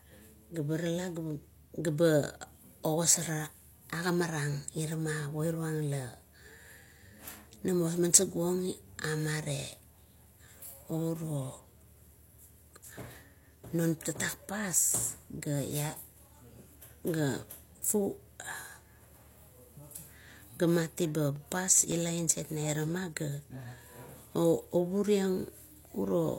Ga barala gameng ga ogosarang, agimarang irama a poi ruang, namo man saguong amare uro tatak pas ga, gamatiba pas la ila nai irama ga